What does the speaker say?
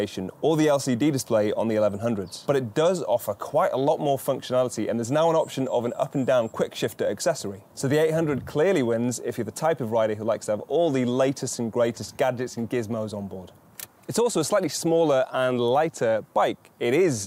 generation, or the LCD display on the 1100s. But it does offer quite a lot more functionality and there's now an option of an up and down quick shifter accessory. So the 800 clearly wins if you're the type of rider who likes to have all the latest and greatest gadgets and gizmos on board. It's also a slightly smaller and lighter bike. It is